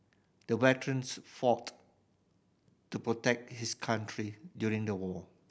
the veterans fought to protect his country during the war